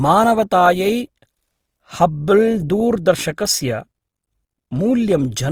मानवतायै हब्बल्दूरदर्शकस्य मूल्यं